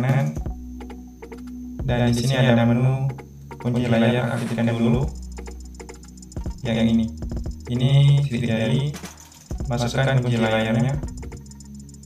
dan di sini ada menu kunci layar aktifkan dulu. Yang ini. Ini sidik jari. Masukkan kunci layarnya